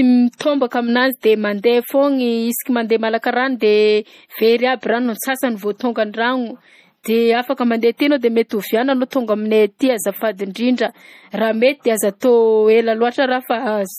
m- tombaka aminazy de mandeha foagna isaka mandeha malaka rano de very aby rano, antsasany vao tonga an-dragno? De afaka mandeha aty anao de mety oviàna anao tonga aminay aty azafady indrindra? Raha mety de aza atao ela loatra raha fa